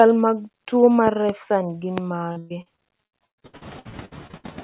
chal mag tuo mar Refsum gin mage?